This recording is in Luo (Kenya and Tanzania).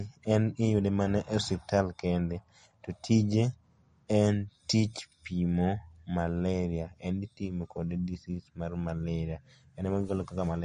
en iyude mana e osiptal kende to tije en tich pimo malaria. En itimo kode disease mar malaria, en mogolo kaka